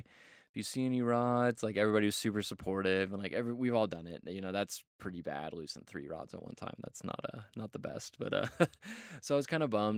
if you see any rods? Like everybody was super supportive and like every we've all done it. You know, that's pretty bad losing three rods at one time. That's not uh not the best. But uh so I was kind of bummed